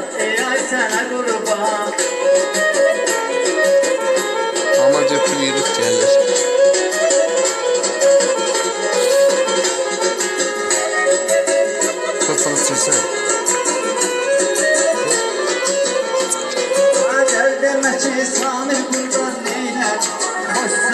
Düşünsene. Kader demeci sani bundan neyler Boş